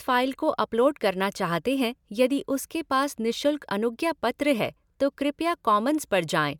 file को upload करना चाहते हैं यदि उसके पास निःशुल्क अनुज्ञापत्र है, तो कृपया कॉमन्स पर जाएं